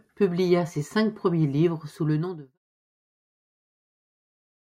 publia ses cinq premiers livres sous le nom de Valentine.